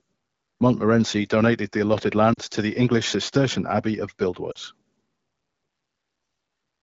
Montmorency donated the allotted land to the English Cistercian Abbey of Buildwas.